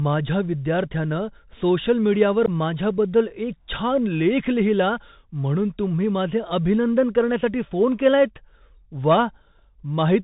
माझ्या विद्यार्थ्यानं सोशल मीडियावर माझ्याबद्दल एक छान लेख लिहिला म्हणून तुम्ही माझे अभिनंदन करण्यासाठी फोन केलायत? व्वा, माहितच